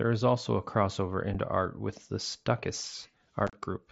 There is also a crossover into art with the Stuckists art group.